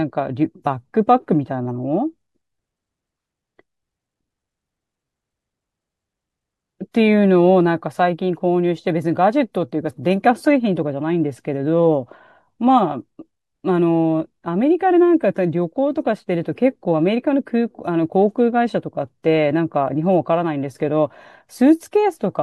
んかリュ、バックパックみたいなのっていうのをなんか最近購入して別にガジェットっていうか電化製品とかじゃないんですけれどまああのアメリカでなんか旅行とかしてると結構アメリカの空港、あの航空会社とかってなんか日本わからないんですけどスーツケースと